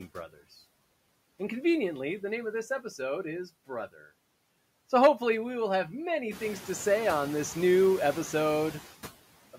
brothers. And conveniently, the name of this episode is Brother. So hopefully, we will have many things to say on this new episode of